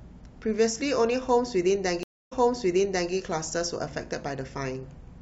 previously only homes within dengue clusters were affected by the fine